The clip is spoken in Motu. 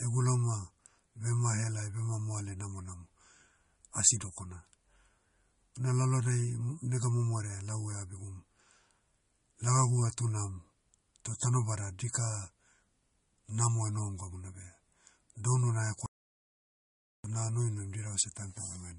egu lauma, bema helai bema moale namonamo, asi dokokona. Una lalohadai, nega momo herea lau eabigum. Lagagu etunam, toh tanobada dika, namo enohom gabuna beh, dounu na hekwaraim. Toh na noinoim dirava seh taim ta bema